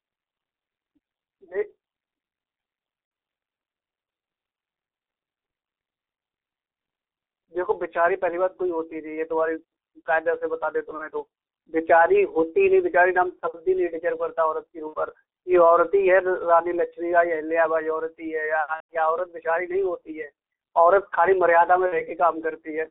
देखो बेचारी पहली बात कोई होती नहीं ये तुम्हारी कायदा से बता दे तुम्हें तो बेचारी होती ही नहीं बेचारी नाम शब्द ही नहीं डिजर्व करता औरत के ऊपर ये औरत ही है रानी लक्ष्मी या अहल्याबाई औरत ही है या, या औरत बेचारी नहीं होती है औरत खाली मर्यादा में के काम करती है